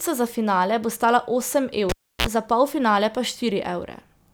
za finale bo stala osem za polfinale pa štiri evre.